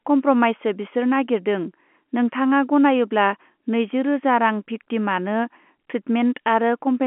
कमप्रमाइसो बिसोर नागरिदों; नोंथाङा गनायोब्ला नैजि रोजा रां भिक्तिमानो थ्रिथमेन्थ आरो